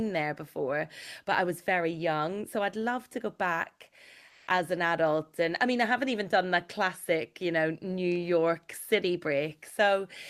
there before, but I was very young. So I'd love to go back as an adult and I mean I haven't even done the classic, you know, New York city break. So